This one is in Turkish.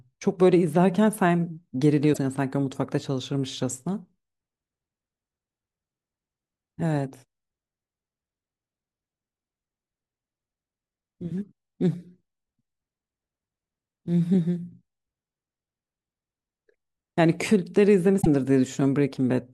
Çok böyle izlerken sen geriliyorsun ya sanki o mutfakta çalışırmışçasına. Evet. Hı hı. Hı hı hı hı. Yani kültleri izlemişsindir diye düşünüyorum. Breaking Bad'dir